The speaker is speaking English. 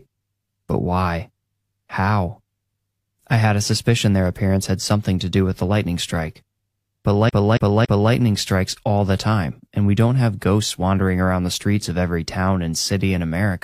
But why? How? I had a suspicion their appearance had something to do with the lightning strike. But lightning strikes all the time, and we don't have ghosts wandering around the streets of every town and city in America.